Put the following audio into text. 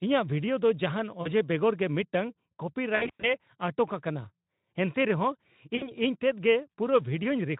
ᱤᱧᱟᱹᱜ ᱵᱷᱤᱰᱤᱣᱳ ᱫᱚ ᱡᱟᱦᱟᱱ ᱚᱡᱮ ᱵᱮᱜᱚᱨ ᱜᱮ ᱢᱤᱫᱴᱟᱝ ᱠᱚᱯᱤᱨᱟᱭᱤᱴ ᱨᱮᱭ ᱟᱴᱚᱠ ᱟᱠᱟᱱᱟ ᱾ ᱮᱱᱛᱮ ᱨᱮᱦᱚᱸ ᱤᱧᱛᱮᱫ ᱜᱮ ᱯᱩᱨᱟᱹ ᱵᱷᱤᱰᱤᱭᱳᱧ